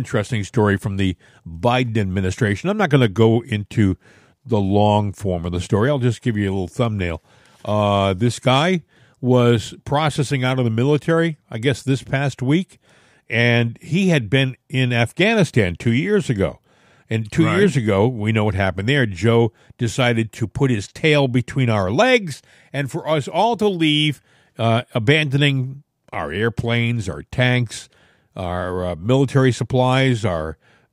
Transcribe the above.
interesting story from the Biden administration. I'm not going to go into the long form of the story, I'll just give you a little thumbnail. Uh, this guy was processing out of the military, I guess, this past week, and he had been in Afghanistan two years ago. And two right. years ago, we know what happened there. Joe decided to put his tail between our legs and for us all to leave, uh, abandoning our airplanes, our tanks, our uh, military supplies, our